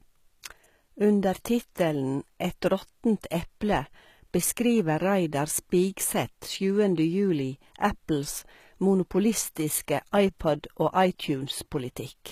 Under tittelen "Et råttent eple" beskriver Reidar Spigseth 7. juli Apples monopolistiske iPod- og iTunes-politikk.